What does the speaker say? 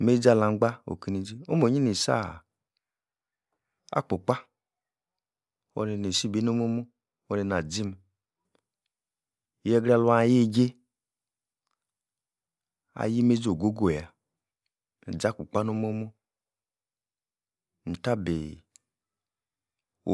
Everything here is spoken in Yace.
meizi-alah-gban okini-zi, omuiyi ni-saaah, akpukpa, onini-sibi no'h muomu oneina-zi meh, yegra-aluan yegei, ayi-meizi oh-go-go yah mazah-akpukpa no'h muomu ntah-bi